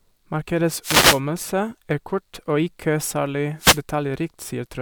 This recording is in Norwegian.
Markedets hukommelse er kort og ikke særlig detaljrikt, sier